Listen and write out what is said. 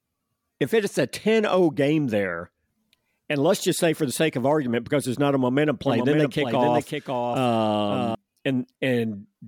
if it's a 10 0 game there, and let's just say for the sake of argument, because there's not a momentum play, then they kick off. Um, and and